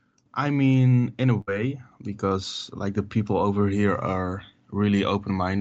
I mean, in a way, because like the people over here are really open minded